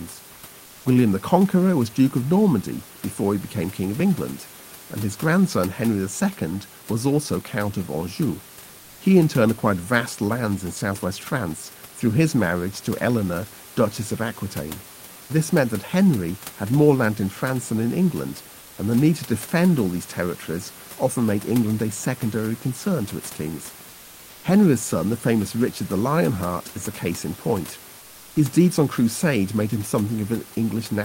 William the Conqueror was Duke of Normandy before he became King of England, and his grandson Henry II was also Count of Anjou. He in turn acquired vast lands in southwest France through his marriage to Eleanor, Duchess of Aquitaine. This meant that Henry had more land in France than in England, and the need to defend all these territories often made England a secondary concern to its kings. Henry's son, the famous Richard the Lionheart, is a case in point. His deeds on crusade made him something of an English